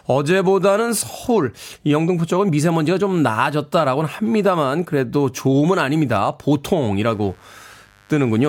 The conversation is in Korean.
어제보다는 서울, 영등포 쪽은 미세먼지가 좀 나아졌다라고는 합니다만, 그래도 좋음은 아닙니다. 보통이라고 뜨는군요.